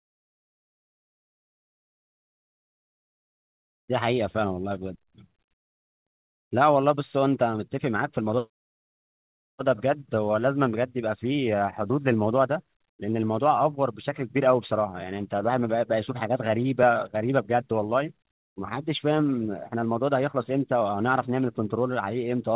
دي حقيقه فعلا والله بجد لا والله بص هو انت متفق معاك في الموضوع ده بجد هو لازم بجد يبقى فيه حدود للموضوع ده لان الموضوع افور بشكل كبير قوي بصراحه يعني انت الواحد بقى, بقى يشوف حاجات غريبه غريبه بجد والله ومحدش فاهم احنا الموضوع ده هيخلص امتى وهنعرف نعمل كنترول عليه امتى